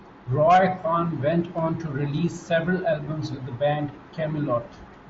Roy Khan went on to release several albums with the band Kamelot.